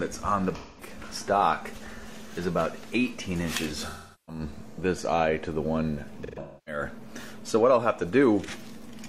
that's on the stock is about 18 inches this eye to the one down there. So what I'll have to do